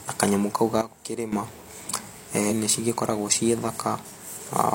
na kanyamũ kau ga gũkĩrĩma nĩ cigĩkoragwo ciĩ thaka